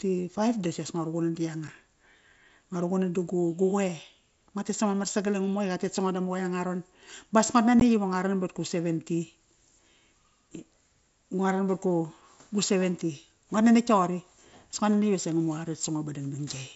sixty-five disias ngua ruqunan da ianga Nguaruqunan da gu qoe. Ngua tes ama mar sagal e ngamuqa ron bas nguat nanetk iva ngua ran vat gu seventy. Ngua ran vat gu, gu seventy. Nguat nanetk toqori. Sa nguat nanetk ivas e Ngamuqa qa ret sango ba dangdang iai.